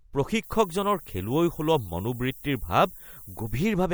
প্ৰশিক্ষকজনৰ খেলুৱৈসুলভ মনোবৃত্তিৰ ভাৱ গভীৰভাৱে